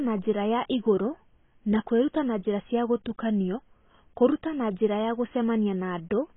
na njĩra ya ĩgũrũ na kwĩruta na njĩra cia gũtukanio kũruta na njĩra ya gũcemania na andũ